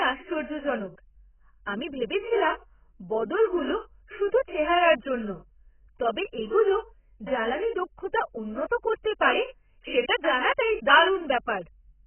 আশ্চর্যজনক। আমি ভেবেছিলাম বদলগুলো শুধু চেহারার জন্য, তবে এগুলো জ্বালানী দক্ষতা উন্নত করতে পারে সেটা জানাটাই দারুণ ব্যাপার।